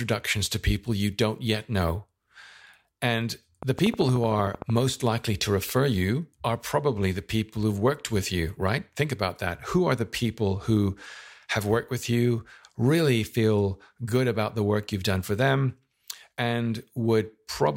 introductions to people you don't yet know. And the people who are most likely to refer you are probably the people who've worked with you, right? Think about that. Who are the people who have worked with you, really feel good about the work you've done for them, and would probably